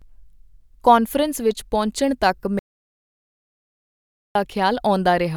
Conference ਵਿੱਚ ਪਹੁੰਚਣ ਤਕ ਦਾ ਖ਼ਿਆਲ ਆਉਂਦਾ ਰਿਹਾ.